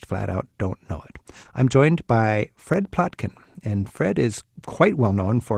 flat out don't know it. I'm joined by Fred Plotkin, and Fred is quite well known for